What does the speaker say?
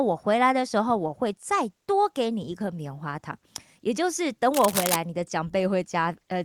我回来的时候我会再多给你一颗棉花糖，也就是等我回来你的奖杯会加呃